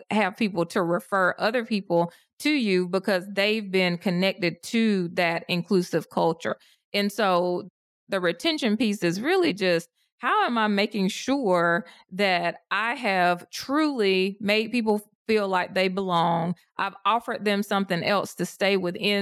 have people to refer other people to you because they've been connected to that inclusive culture? And so the retention piece is really just how am I making sure that I have truly made people feel like they belong? I've offered them something else to stay within